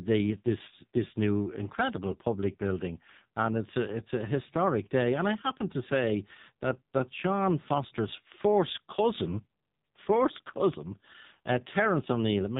the this this new incredible public building, and it's a it's a historic day. And I happen to say that that Sean Foster's fourth cousin, fourth cousin, uh, Terence O'Neill, a